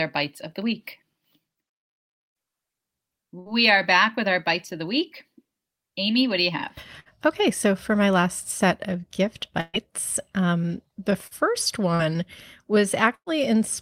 our bites of the week. We are back with our bites of the week. Amy, what do you have? Okay, so for my last set of gift bites, um, the first one was actually